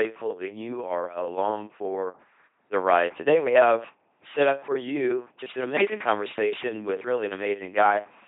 grateful that you are along for the ride. Today we have set up for you just an amazing conversation with really an amazing guy.